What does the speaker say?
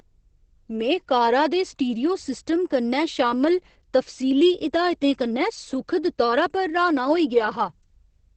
में कारा दे स्टीरियो सिस्टम कन्नै शामल तफसीली हिदायतें कन्नै सुखद तौरा पर र्हाना होई गेआ हा।